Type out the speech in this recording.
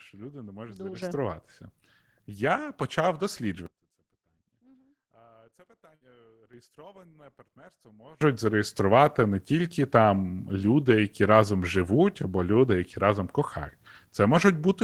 що люди не можуть Дуже. зареєструватися. Я почав досліджувати це питання. uh Це питання е, реєстроване партнерство можуть зареєструвати не тільки там люди, які разом живуть, або люди, які разом кохають. Це можуть бути